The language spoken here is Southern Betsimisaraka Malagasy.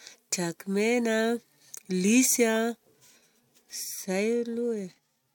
diakomen, lisy an. Zay aloha e!